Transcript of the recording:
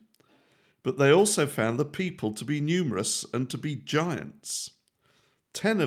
but they also found the people to be numerous and to be giants. Ten of